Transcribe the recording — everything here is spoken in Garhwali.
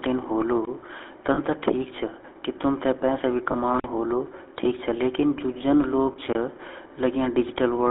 बिना टेक्नोलॉजी कुछ नी ची पर उ सिर्फ आपा कमाते यूज़ करन वेगु मिसयूज नि कन भई